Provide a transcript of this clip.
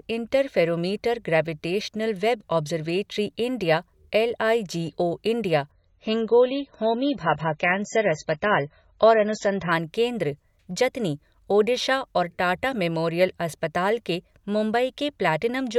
interferometer gravitational wave observatory India LIGO India, Hingoli Homi Bhabha cancer अस्पताल और अनुसंधान केंद्र, जतनी, ओडिशा और टाटा मेमोरियल अस्पताल के मुंबई के प्लैटिनम